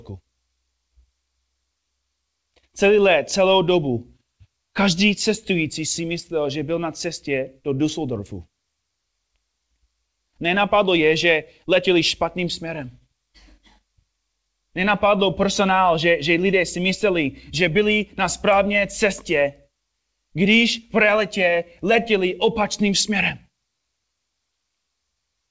šoku. Celý let, celou dobu, každý cestující si myslel, že byl na cestě do Düsseldorfu. Nenapadlo je, že letěli špatným směrem. Nenapadlo personál, že, že lidé si mysleli, že byli na správné cestě, když v realitě letěli opačným směrem.